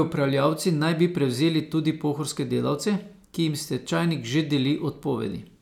upravljavci naj bi prevzeli tudi pohorske delavce, ki jim stečajnik že deli odpovedi.